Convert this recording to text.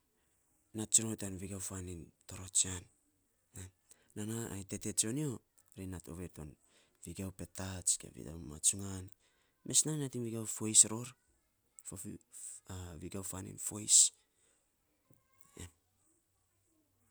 Nat tsun rou tan vegiau fan iny torotsian. Nanaa ai tete tsonyo, ri nat ovei tan vegiau petats, ge vegiau matsungan, mes nainy ri nating vagiau fueis ror vegiau fan fueis em.